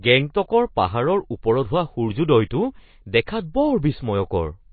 গেংটকৰ পাহাৰৰ ওপৰত হোৱা সূৰ্যোদয়টো দেখাত বৰ বিস্ময়কৰ।